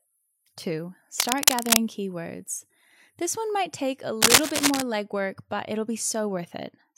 Two, start gathering keywords. This one might take a little bit more legwork, but it'll be so worth it.